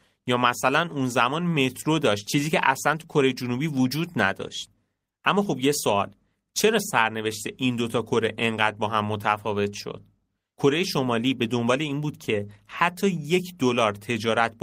یا مثلا اون زمان مترو داشت چیزی که اصلا تو کره جنوبی وجود نداشت. اما خب یه سوال چرا سرنوشت این دوتا کره انقدر با هم متفاوت شد کره شمالی به دنبال این بود که حتی یک دلار تجارت